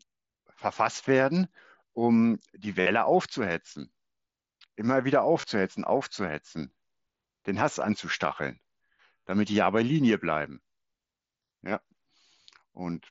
verfasst werden, um die Wähler aufzuhetzen. Immer wieder aufzuhetzen, aufzuhetzen, den Hass anzustacheln, damit die ja bei Linie bleiben. Ja, und